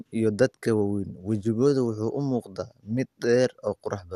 iyo dadka waaweyn, wejigu wuxuu u muuqdaa mid dheer oo qurux